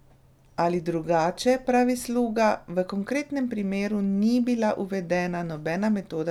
Ali drugače, pravi Sluga: "V konkretnem primeru ni bila uvedena nobena metoda